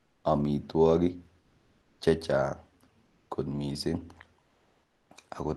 omitwokik che chang kot mising ako